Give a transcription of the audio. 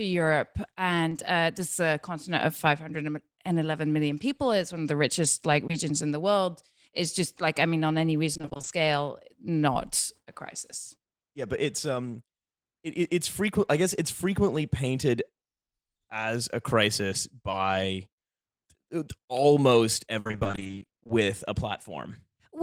Europe, and uh, this is a continent of five hundred and eleven million people. It's one of the richest like regions in the world. It's just like I mean, on any reasonable scale, not a crisis. Yeah, but it's um, it, it's frequent. I guess it's frequently painted as a crisis by almost everybody with a platform. Well,